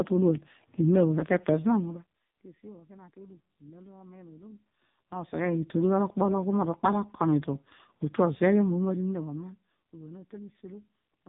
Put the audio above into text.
to odual ina bho toper kua zina moba, kedio esibho ana agbi te edun ena olo nomiin olomu no bhin idbo digh ara, okia lo ulogha di eri opin otu ozeem ina bho eman esibho bho ana ughi tedu